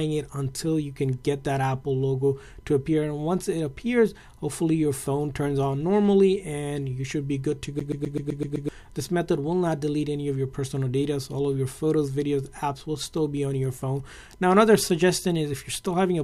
it until you can get that apple logo to appear and once it appears hopefully your phone turns on normally and you should be good to go this method will not delete any of your personal data so all of your photos videos apps will still be on your phone now another suggestion is if you're still having a